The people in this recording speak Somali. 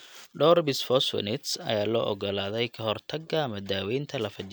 Dhowr bisfosphonates ayaa loo oggolaaday ka hortagga ama daaweynta